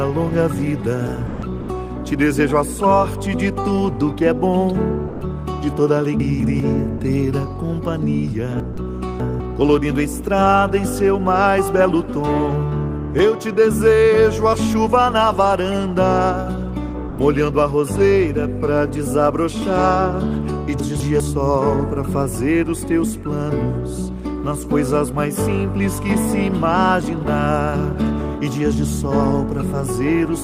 longa vida. Te desejo a sorte de tudo que é bom, de toda alegria ter a companhia, colorindo a estrada em seu mais belo tom. Eu te desejo a chuva na varanda, molhando a roseira para desabrochar, e dias de sol para fazer os teus planos nas coisas mais simples que se imaginar e dias de sol para fazer os